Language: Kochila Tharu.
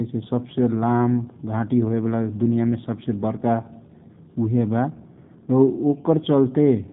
जैसे सबसे लाम घाटी होयबाला दुनिया मे सबसे बड़का उहेबा ओकर चलते